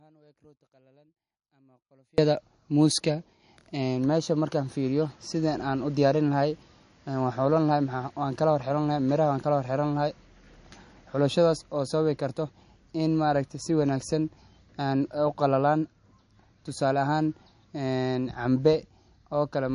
qolofyada muuska .Meshan markaan firiyo sida aan u diyaarin lahay ,waxan xulan lahay ,miraha waan kala hor xiran lahaay ,xulashadaas oo sawabi karto in ma aragte si wanagsan ay u qallalaan. Tusaale ahaan cambe oo kale